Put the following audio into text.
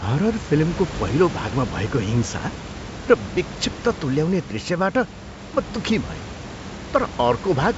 horror फिल्मको पहिलो भागमा भएको हिंसा र विक्षिप्त तुल्याउने दृश्यबाट म दुखी भएँ तर अर्को भाग